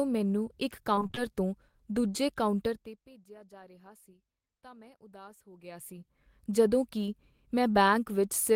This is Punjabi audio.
ਮੈਨੂੰ ਇੱਕ ਕਾਊਂਟਰ ਤੋਂ ਦੂਜੇ ਕਾਊਂਟਰ 'ਤੇ ਭੇਜਿਆ ਜਾ ਰਿਹਾ ਸੀ ਤਾਂ ਮੈਂ ਉਦਾਸ ਹੋ ਗਿਆ ਸੀ ਜਦੋਂ ਕਿ ਮੈਂ ਬੈਂਕ ਵਿੱਚ ਸਿਰਫ਼